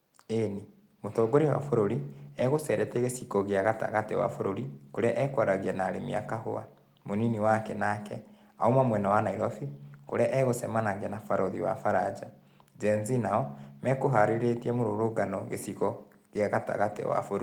Ĩĩni, mũtongoria wa bũrũri, egũcerete gĩcigo kĩa gatagati wa bũrũri, kũrĩa akũaragia na arĩmi a kahũa. Mũnini wake nake, auma mwena wa Nairobi, kũrĩa egũcemanagia na barothi wa baranja. Gen Z nao, mekũharĩrĩtie mũrũrũngano gĩcigo gĩa gatagatĩ wa